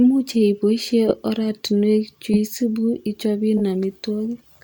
Imuche iboishe oratinwek chuisibu ichoben amitwogik.